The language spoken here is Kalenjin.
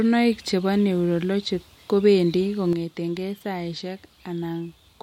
chebo neurologic kobendi kong'etengei saisiek ana